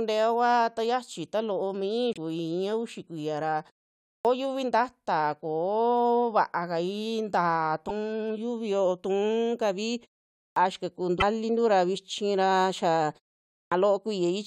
kunteova ta xiachi ta loomi xikui i'i ñaa uxi kuiya ra ko'o yuvi nta'ata koo vaakai, ta'a tu'u yuviyo tu'u kavi vaa xikakuntu valintura, vichi ra xaa loo kuiyai